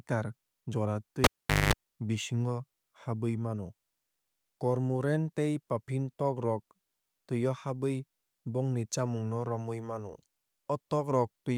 meter jora twui bisingo habwui mano. Cormorant tei puffin tok rok twui o habwui bongni chamung no romawui mano. O tok rok twui